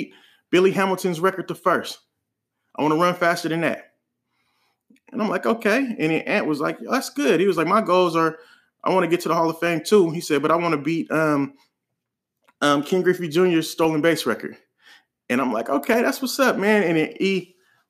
Billy Hamilton's record to first. I want to run faster than that. And I'm like, okay. And then Ant was like, that's good. He was like, my goals are I want to get to the Hall of Fame too. He said, but I want to beat um, um, Ken Griffey Jr.'s stolen base record. And I'm like, okay, that's what's up, man. And then